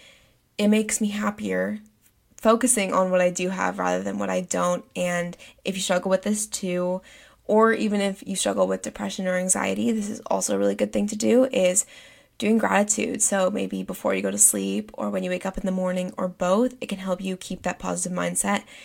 It makes me happier focusing on what I do have rather than what I don't. And if you struggle with this too, or even if you struggle with depression or anxiety, this is also a really good thing to do is doing gratitude. So maybe before you go to sleep or when you wake up in the morning or both, it can help you keep that positive mindset.